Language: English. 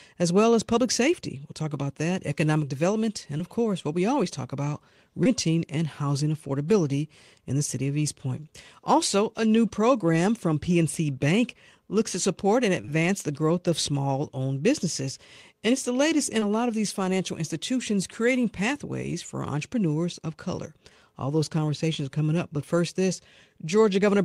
as well as public safety. We'll talk about that, economic development, and of course, what we always talk about renting and housing affordability in the city of East Point. Also, a new program from PNC Bank looks to support and advance the growth of small owned businesses. And it's the latest in a lot of these financial institutions creating pathways for entrepreneurs of color. All those conversations are coming up. But first, this Georgia Governor